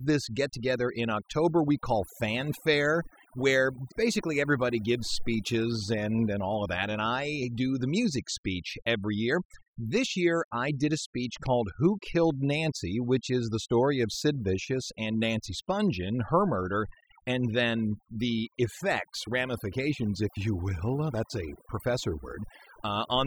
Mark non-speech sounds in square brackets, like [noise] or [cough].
this get together in October we call Fanfare, where basically everybody gives speeches and, and all of that. And I do the music speech every year. This year, I did a speech called Who Killed Nancy, which is the story of Sid Vicious and Nancy Spungen, her murder and then the effects, ramifications, if you will, [laughs] that's a professor word, uh, on